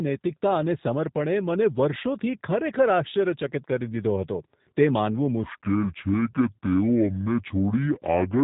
નૈતિકતા અને સમર્પણએ મને વર્ષોથી ખરેખર આશ્ચર્યચકિત કરી દીધો હતો, તે માનવું મુશ્કેલ છે કે તેઓ અમને છોડી આગળ